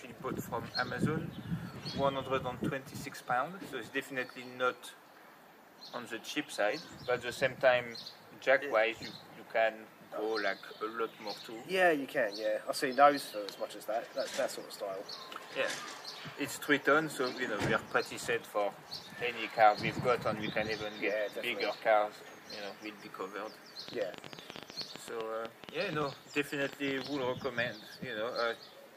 bought from Amazon, 126 pounds, so it's definitely not on the cheap side, but at the same time, jack-wise, you, you can or like a lot more too. Yeah, you can. Yeah, I've seen those for as much as that. That, that sort of style. Yeah, it's three tonnes, so you know we are pretty set for any car we've got, and we can even get yeah, bigger cars. You know, we'd be covered. Yeah. So uh, yeah, no, definitely would recommend. You know, uh,